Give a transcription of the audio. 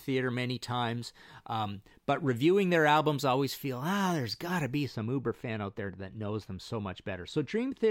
Theater many times, um, but reviewing their albums, I always feel, ah, there's got to be some Uber fan out there that knows them so much better. So Dream Theater,